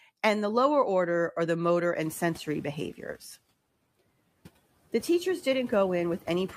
and the lower order are the motor and sensory behaviors. The teachers didn't go in with any